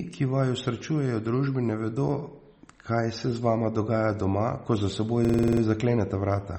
ki vaju srečujejo v družbi, ne vedo, kaj se z vama dogaja doma, ko za seboj zakleneta vrata.